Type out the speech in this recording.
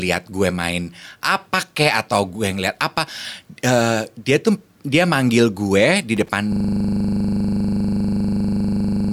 ngelihat gue main apa kayak atau gue ngelihat apa uh, dia tuh dia manggil gue di depan